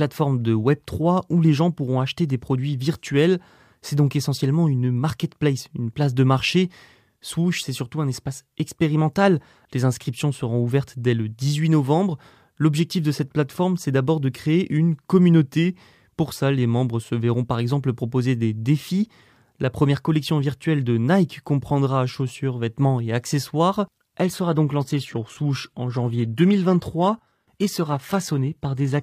plateforme de Web3 où les gens pourront acheter des produits virtuels. C'est donc essentiellement une marketplace, une place de marché. Swoosh, c'est surtout un espace expérimental. Les inscriptions seront ouvertes dès le 18 novembre. L'objectif de cette plateforme, c'est d'abord de créer une communauté. Pour ça, les membres se verront par exemple proposer des défis la première collection virtuelle de Nike comprendra chaussures, vêtements et accessoires. Elle sera donc lancée sur souche en janvier 2023 et sera façonnée par des